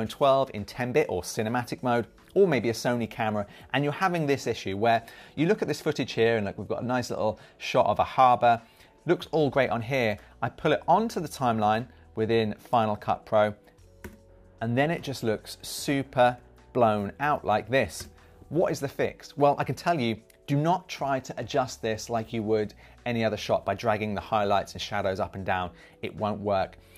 12 in 10-bit or cinematic mode, or maybe a Sony camera, and you're having this issue where you look at this footage here and look, we've got a nice little shot of a harbor, looks all great on here. I pull it onto the timeline within Final Cut Pro, and then it just looks super blown out like this. What is the fix? Well, I can tell you, do not try to adjust this like you would any other shot by dragging the highlights and shadows up and down. It won't work.